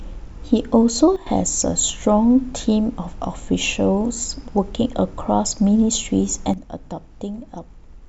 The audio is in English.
he also has A strong team of officials working across ministries and adopting A